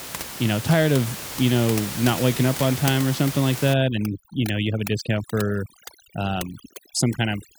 you know, tired of, you know, not waking up on time or something like that. And, you know, you have a discount for um, some kind of